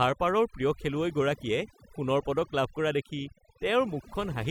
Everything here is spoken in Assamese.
হাৰ্পাৰৰ প্ৰিয় খেলুৱৈগৰাকীয়ে সোণৰ পদক লাভ কৰা দেখি তেওঁৰ মুখখন